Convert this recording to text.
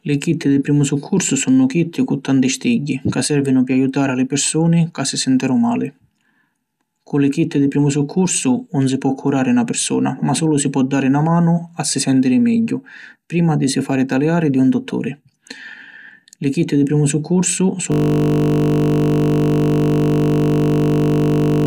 Li kit di primu succursu sunnu kit cu tanti stigghi ca servinu pi ajutari a li pirsuni ca si sinteru mali. Cu li kit di primu succursu 'un si pò curari na pirsuna ma sulu si pò dari na manu a si sentiri megghiu prima di si fari taliari di un dutturi. Li kit di primu succursu sunnu